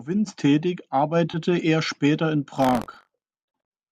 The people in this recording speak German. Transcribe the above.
Provinz tätig, arbeitete er später in Prag.